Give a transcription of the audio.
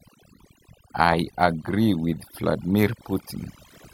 Iagree with Viadimir Putin.